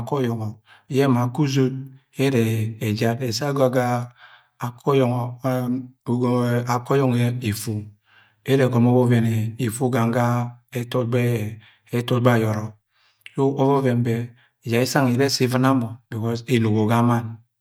akẹ ọyọngọ yẹ ma akẹ uzot ẹrẹ ẹjad ẹsẹ aga akẹ ọyọngọ efu. Yẹ ẹrẹ ẹgọmọ ọvẹvẹn efu ga ẹtọgbọ ẹ, ẹtọbọ ayọrọ ọvẹvẹn bẹ ja isanv irẹ sẹ ivɉna mọ. Enugo ga mann.